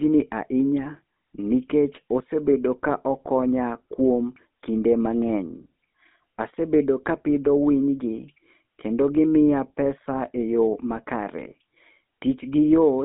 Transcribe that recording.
ahinya nikech osee bedo ka okonya kuom kinde mang'eny. Asebedo ka apidho winygi, kendo gisebet ka gimiya pesa eyo makare. Tijgi yot